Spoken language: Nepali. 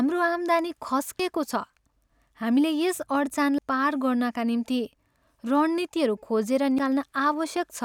हाम्रो आम्दानी खस्किएको छ! हामीले यस अडचानलाई पार गर्नाका निम्ति रणनीतिहरू खोजेर निकाल्न आवश्यक छ।